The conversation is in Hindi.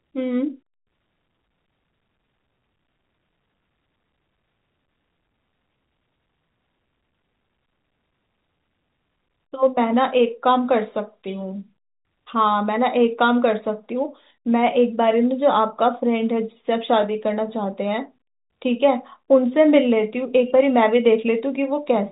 हम्म। तो मैं ना एक काम कर सकती हूँ हाँ मैं ना एक काम कर सकती हूँ मैं एक बार ना जो आपका फ्रेंड है जिससे आप शादी करना चाहते हैं ठीक है उनसे मिल लेती हूँ एक बारी मैं भी देख लेती हूँ कि वो कैसे